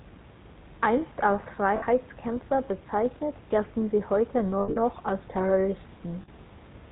Einst als Freiheitskämpfer bezeichnet, gelten sie heute nur noch als Terroristen.